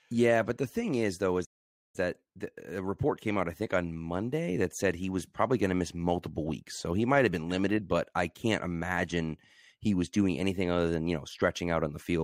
Yeah, but the thing is, though, is that the, a report came out I think on Monday that said he was probably going to miss multiple weeks. So he might have been limited, but I can't imagine he was doing anything other than you know stretching out on the field